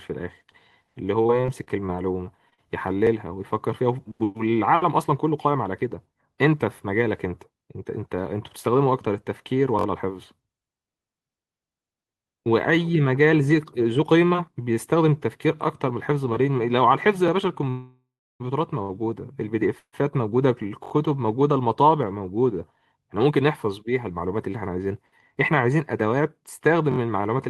في الاخر اللي هو يمسك المعلومة يحللها ويفكر فيها والعالم اصلا كله قائم على كده انت في مجالك انت انت انت انتوا بتستخدموا اكتر التفكير ولا الحفظ واي مجال ذي ذو قيمه بيستخدم التفكير اكتر من الحفظ مرين لو على الحفظ يا باشا الكمبيوترات موجوده البي دي افات موجوده الكتب موجوده المطابع موجوده احنا ممكن نحفظ بيها المعلومات اللي احنا عايزينها احنا عايزين ادوات تستخدم المعلومات